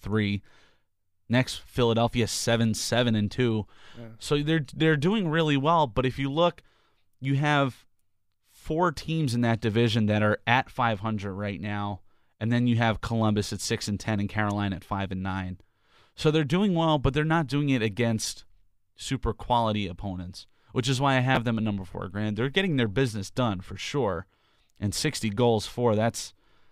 three. Next, Philadelphia, seven, seven and two. Yeah. So they're they're doing really well. But if you look, you have four teams in that division that are at 500 right now, and then you have Columbus at six and ten, and Carolina at five and nine. So they're doing well, but they're not doing it against super quality opponents, which is why I have them at number four. Granted, they're getting their business done for sure, and 60 goals for that's